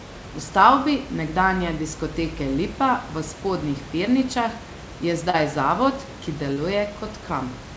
V stavbi nekdanje diskoteke Lipa v Spodnjih Pirničah je zdaj zavod, ki deluje kot kamp.